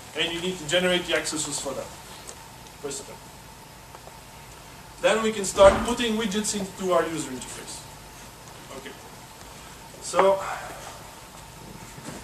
and you need to generate the accessors for that. First of all, Then we can start putting widgets into our user interface. Okay. So